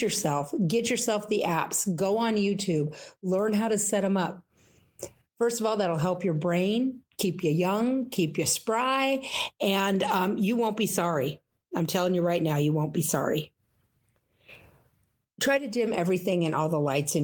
yourself, get yourself the apps, go on YouTube, learn how to set them up. First of all, that'll help your brain, keep you young, keep you spry, and um, you won't be sorry. I'm telling you right now, you won't be sorry. Try to dim everything and all the lights in